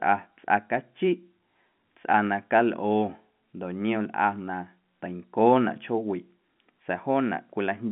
tsꞌa cachiꞌ tsꞌa na calꞌo ndoꞌ niom lꞌa na teincoonaꞌ chjoowiꞌ sa̱a̱ jonaꞌ cwilajndyuuya